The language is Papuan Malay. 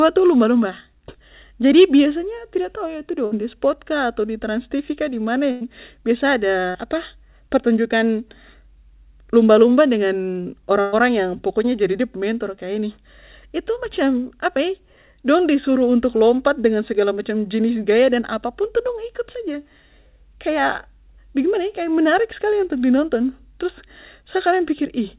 itu lumba lumba jadi biasanya tidak tau ya itu di on the spot ka atau di trans tv kah dimana yang biasa ada apa pertunjukan lumba lumba dengan orang orang yang pokonya jadi dep mentor kah ini itu macam apa ee dong di suruh untuk lompat dengan segala macam jenis gaya dan apapun tuh dong ikut saja kaya bagaimana ee kaya menarik skali untuk di nonton trus sa kadang pikir ih